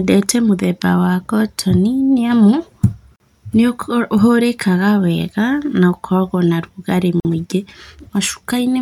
Nyendete mũthemba wa kotoni, nĩ amu nĩ ũhũrĩkaga wega, na ũkoragwo na rugarĩ mũingĩ. Macuka-inĩ